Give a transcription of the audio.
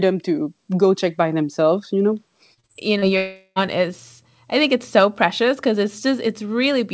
freedom to go check by themselves, you know? You know, your account is, I think it's so precious because it's just, it's really